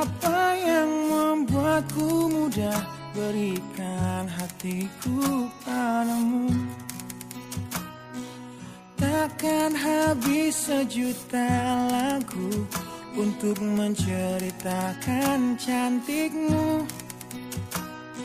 apa yang membuatku mudah berikan hatiku padamu Takkan habis sejuta lagu untuk menceritakan cantikmu